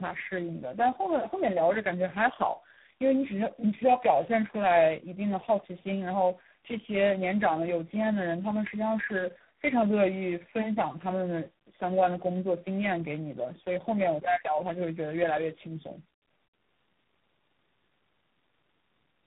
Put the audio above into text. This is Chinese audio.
法适应的，但后面后面聊着感觉还好。因为你只要你只需要表现出来一定的好奇心，然后这些年长的有经验的人，他们实际上是非常乐于分享他们的相关的工作经验给你的，所以后面我再聊的话，就会觉得越来越轻松。